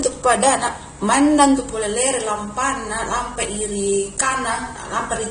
intu pada anak manna itu pole lere lampanna lampa ji ri kanang alampa ri